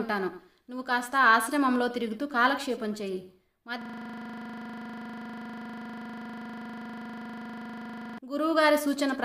ఉంటాను నువ్వు కాస్త ఆశ్రమంలో తిరుగుతూ కాలక్షేపం చేయి గురువుగారి సూచన